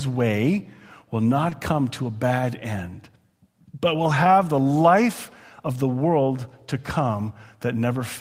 way will not come to a bad end, but will have the life of the world to come that never